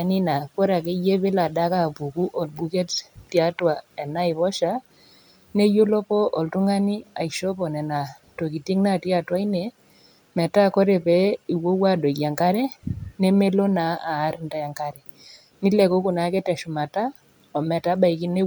naa ore ake iyie peelo Ade ake iyie apuku olbuket tiatua enaiposha, neyiolo oltung'ani aishopo Nena tokitin natii atua ine , nemelo naa aar intae enkare, nilekuku naa teshumata ometabaiki naa